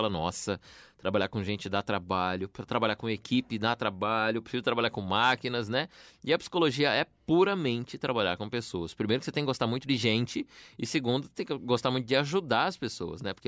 fala: nossa, trabalhar com gente dá trabalho, para trabalhar com equipe dá trabalho, prefiro trabalhar com máquinas, né? E a psicologia é puramente trabalhar com pessoas. Primeiro, você tem que gostar muito de gente, e segundo, tem que gostar muito de ajudar as pessoas, né? Porque